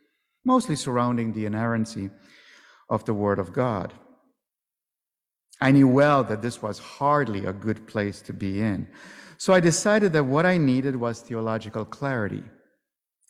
mostly surrounding the inerrancy of the Word of God. I knew well that this was hardly a good place to be in. So I decided that what I needed was theological clarity.